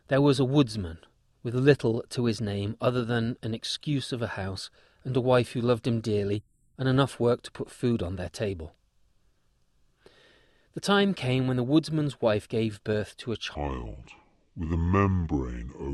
there was a woodsman with little to his name other than an excuse of a house and a wife who loved him dearly and enough work to put food on their table. The time came when the woodsman's wife gave birth to a child with a membrane